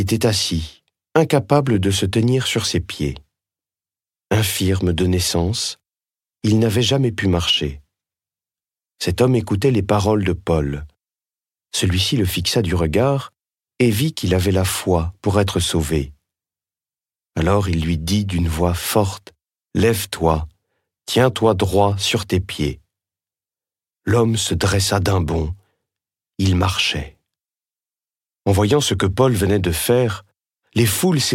était assis, incapable de se tenir sur ses pieds. Infirme de naissance, il n'avait jamais pu marcher. Cet homme écoutait les paroles de Paul. Celui-ci le fixa du regard et vit qu'il avait la foi pour être sauvé. Alors il lui dit d'une voix forte, Lève-toi tiens-toi droit sur tes pieds. L'homme se dressa d'un bond, il marchait. En voyant ce que Paul venait de faire, les foules